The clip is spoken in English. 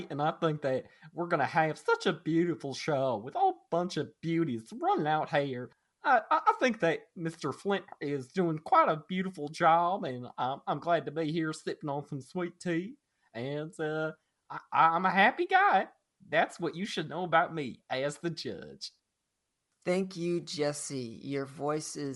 and I think that we're going to have such a beautiful show with a whole bunch of beauties running out here. I, I think that Mr. Flint is doing quite a beautiful job, and I'm, I'm glad to be here sipping on some sweet tea. And uh, I, I'm a happy guy. That's what you should know about me as the judge. Thank you, Jesse. Your voice